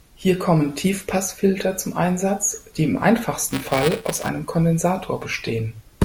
Hier kommen Tiefpassfilter zum Einsatz, die im einfachsten Fall aus einem Kondensator bestehen.